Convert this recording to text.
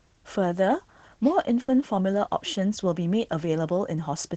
further more infant formula options will be made available in